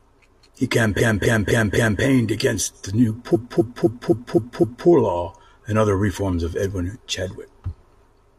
He campaigned against the new Poor Law and other "reforms" of Edwin Chadwick.